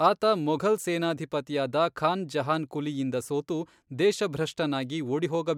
ಆತ ಮೊಘಲ್ ಸೇನಾಧಿಪತಿಯಾದ ಖಾನ್ ಜಹಾನ್ ಕುಲಿಯಿಂದ ಸೋತು, ದೇಶಭ್ರಷ್ಟನಾಗಿ